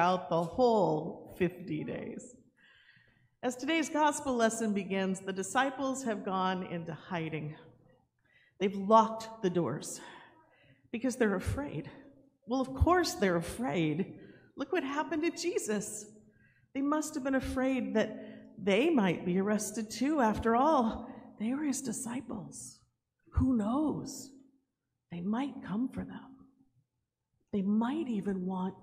throughout the whole 50 days. As today's gospel lesson begins, the disciples have gone into hiding. They've locked the doors because they're afraid. Well, of course they're afraid. Look what happened to Jesus. They must have been afraid that they might be arrested too. After all, they were his disciples. Who knows? They might come for them. They might even want